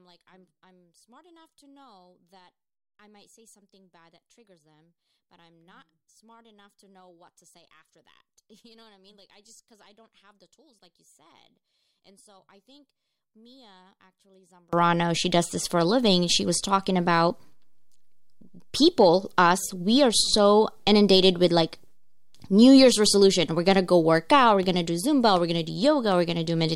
I'm like, I'm mm. I'm smart enough to know that I might say something bad that triggers them, but I'm not mm smart enough to know what to say after that. You know what I mean? Mm. Like I just cuz I don't have the tools like you said. And so I think Mia actually Zambrano, she does this for a living, she was talking about people us we are so inundated with like New Year's resolution. We're going to go work out. We're going to do Zumba. We're going to do yoga. We're going to do